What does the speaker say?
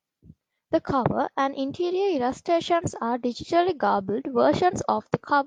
The cover and interior illustrations are digitally garbled versions of the cover